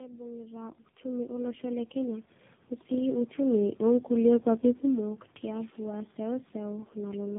naibungieta uchumi olosho le Kenya osii uchumi oo nkulie kwapie kumok tiatua sewuseu nalulung'a